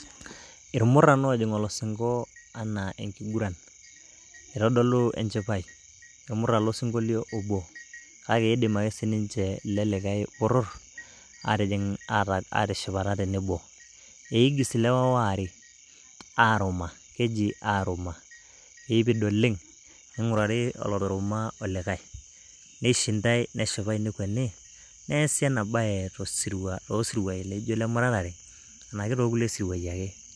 Ilmuran oojing' olosinko anaa enkiguran itodulo enchipai, Ilmuran losingolio obo. Kake, iedim ake sininje lelikai poror aatijing atishipata tenebo. Eigis ilewa waare aruma keji aruma. Eipid oleng' ning'urari oloturuma olikai, neishindai, neshipai, nekwanii neasi enabae tosirua, toosiruai laijo ilemuratare anake tookulie siruai ake.